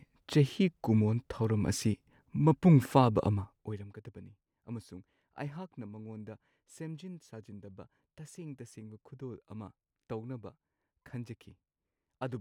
ꯆꯍꯤ ꯀꯨꯝꯑꯣꯟ ꯊꯧꯔꯝ ꯑꯁꯤ ꯃꯄꯨꯡ ꯐꯥꯕ ꯑꯃ ꯑꯣꯏꯔꯝꯒꯗꯕꯅꯤ, ꯑꯃꯁꯨꯡ ꯑꯩꯍꯥꯛꯅ ꯃꯉꯣꯟꯗ ꯁꯦꯝꯖꯤꯟ-ꯁꯥꯖꯤꯟꯗꯕ ꯇꯁꯦꯡ-ꯇꯁꯦꯡꯕ ꯈꯨꯗꯣꯜ ꯑꯃ ꯇꯧꯅꯕ ꯈꯟꯖꯈꯤ ꯫ ꯑꯗꯨꯕꯨ